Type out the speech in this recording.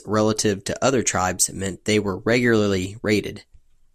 relative to other tribes meant they were regularly raided.